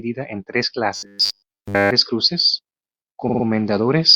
en tres clases: grandes cruces, comendadores